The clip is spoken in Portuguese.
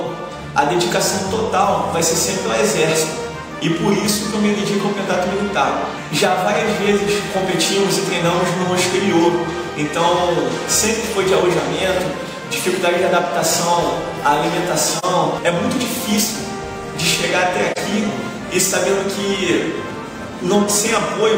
a dedicação total vai ser sempre ao Exército e por isso que eu me dedico ao Pentato Militar. Já várias vezes competimos e treinamos no exterior, então, sempre foi de alojamento, dificuldade de adaptação à alimentação. É muito difícil de chegar até aqui e sabendo que não, sem apoio